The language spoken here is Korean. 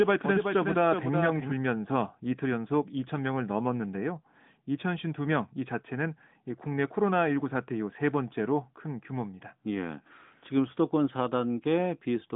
어제 발표된 숫자보다 100명 줄면서 이틀 연속 2,000명을 넘었는데요. 2,052명 이 자체는 이 국내 코로나19 사태 이후 세 번째로 큰 규모입니다. 예. 지금 수도권 4단계, 비수도권